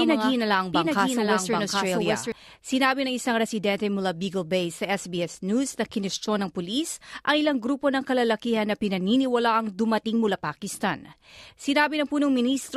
ng mga pinaghihinalang bangka sa Western Australia. Sinabi ng isang residente mula Beagle Bay sa SBS News na kinestyon ng pulis ang ilang grupo ng kalalakihan na pinaniniwala ang dumating mula Pakistan. Sinabi ng punong ministro